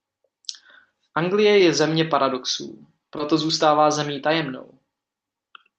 Anglie je země paradoxů; proto zůstává zemí tajemnou.